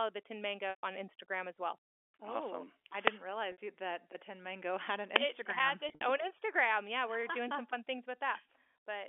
the tin mango on Instagram as well. Oh, awesome. I didn't realize that the Tin Mango had an Instagram. It has its own Instagram. Yeah, we're doing some fun things with that. But